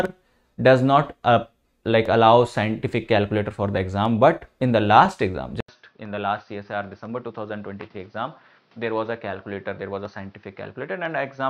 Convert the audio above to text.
does not uh, like allow scientific calculator for the exam, but in the last exam, just in the last CSIR December 2023 exam, there was a calculator, there was a scientific calculator and exam